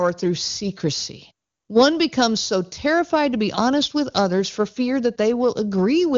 through secrecy. One becomes so terrified to be honest with others for fear that they will agree with